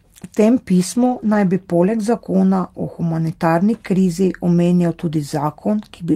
V tem pismu naj bi poleg zakona o humanitarni krizi omenjal tudi zakon, ki